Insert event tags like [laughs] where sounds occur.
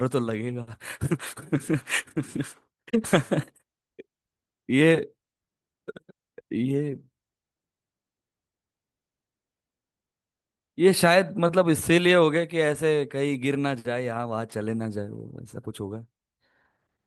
तो लगेगा [laughs] ये ये ये शायद मतलब इसीलिए हो गया कि ऐसे कहीं गिर ना जाए यहाँ वहां चले ना जाए वो ऐसा कुछ होगा